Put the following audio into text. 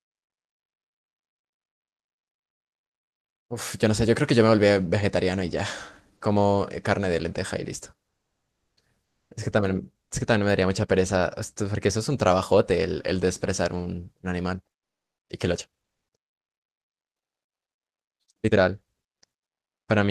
Uf, yo no sé, yo creo que yo me volví vegetariano y ya. Como eh, carne de lenteja y listo. Es que también, es que también me daría mucha pereza, esto- porque eso es un trabajote, el, el desprezar un, un animal y que lo eche. Literal, para